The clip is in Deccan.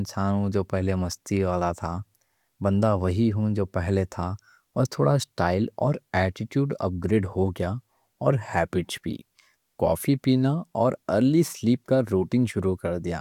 انسان ہوں جو پہلے مستی والا تھا، بندہ وہی ہوں جو پہلے تھا، بس تھوڑا اسٹائل اور ایٹیٹیوڈ اپگریڈ ہو گیا اور ہیبٹس بھی، کافی پینا اور ارلی سلیپ کا روٹین شروع کر دیا